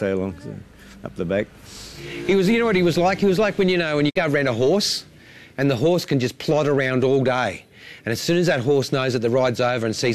so long, so up the back. He was, you know what he was like? He was like when, you know, when you go around a horse and the horse can just plod around all day. And as soon as that horse knows that the ride's over and sees